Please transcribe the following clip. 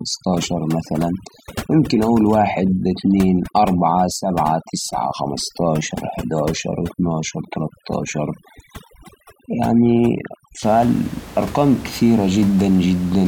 خمستاش ,سبعة, إثناش, خمسة ,صفر, عشرة, أربعة ,أربعتاش, ستاش, حداش, تسعة ,اثنين, ثلاثاش.